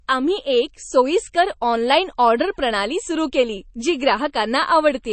आम्ही एक सोयीस्कर ऑनलाइन ऑर्डर प्रणाली सुरू केली, जी ग्राहकांना आवडतेय.